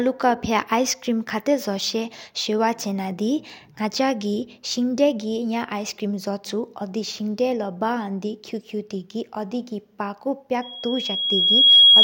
བཛོ་ས་ཐུས་དག་མ་དི་ནག་ཆ་གི་སྡར་གི་ཡ་། ཨའི་སི་ཀྲིམ་བཟོ་ཆུ་འོ་དེ་སྡར་བླུག་འོན་དེ་། ཁུ་ཁི་དི་གི་འོ་དེ་གི་དཔའ་ཁོ་པག་ཏོ་འཛག་ཏེ་གི་།